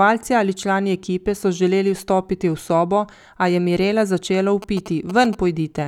Tekmovalci ali člani ekipe so želeli vstopiti v sobo, a je Mirela začela vpiti: 'Ven pojdite!